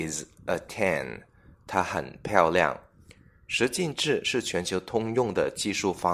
is a ten，她很漂亮。十进制是全球通用的计数方